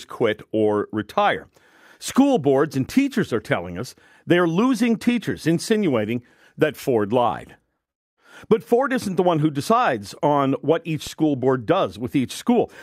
quit or retire. School boards and teachers are telling us they are losing teachers, insinuating that Ford lied. But Ford isn't the one who decides on what each school board does with each school.